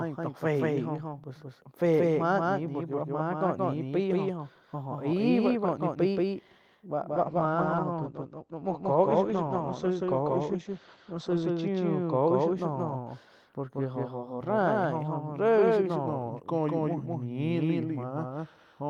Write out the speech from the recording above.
tó feig gi go pues féh gi máh ni por que báh máh có ñiu oh-oh aíh cóh ñiu paih báh- báh máh oh noh muoh có gi shiuh noh zaig có gi zhiu noh zaigh chíuh kóh gi zhiu noh por que óh-óh rain óh-óh réh gi zhíu noh kó yiu muo ñin lí gie máh